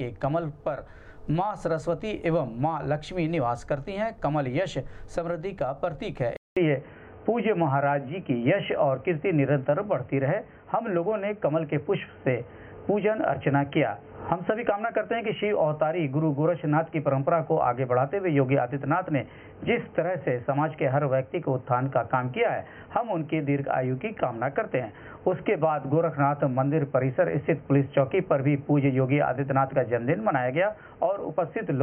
कि कमल पर माँ सरस्वती एवं माँ लक्ष्मी निवास करती हैं कमल यश समृद्धि का प्रतीक है इसलिए पूज्य महाराज जी की यश और कीर्ति निरंतर बढ़ती रहे हम लोगों ने कमल के पुष्प से पूजन अर्चना किया हम सभी कामना करते हैं कि शिव अवतारी गुरु गोरक्षनाथ की परंपरा को आगे बढ़ाते हुए योगी आदित्यनाथ ने जिस तरह से समाज के हर व्यक्ति के उत्थान का काम किया है हम उनकी दीर्घ आयु की कामना करते हैं उसके बाद गोरखनाथ मंदिर परिसर स्थित पुलिस चौकी पर भी पूज्य योगी आदित्यनाथ का जन्मदिन मनाया गया और उपस्थित